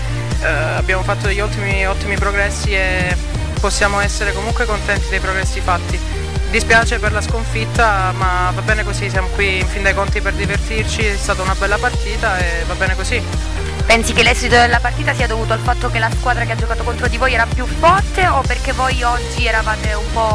eh, abbiamo fatto degli ottimi, ottimi progressi e possiamo essere comunque contenti dei progressi fatti dispiace per la sconfitta, ma va bene così, siamo qui in fin dei conti per divertirci, è stata una bella partita e va bene così. Pensi che l'esito della partita sia dovuto al fatto che la squadra che ha giocato contro di voi era più forte o perché voi oggi eravate un